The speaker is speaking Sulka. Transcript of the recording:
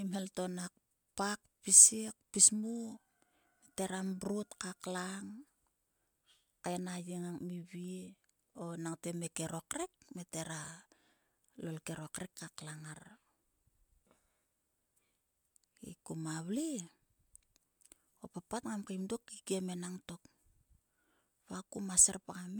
animhel to nak kpa pis he kpis mo. me thera mrot ka klana, kain a ye ngang kmivie o mekero kre me thera lol kero krek ka ka klanga ngar. He kuma vle o papat ngam kaim dok kaikem enang tok va kuma serpgam